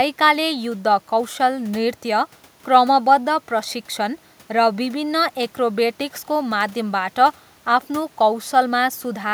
पाइकाले युद्धकौशल नृत्य, क्रमवद्ध प्रशिक्षण र विभिन्न एक्रोबेटिक्सको माध्यमबाट आफ्नो कौशलमा सुधार